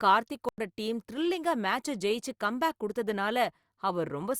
கார்த்திகோட team திரில்லிங்கா மேட்ச ஜெயிச்சு கம்பேக் குடுத்ததுனால அவர் ரொம்ப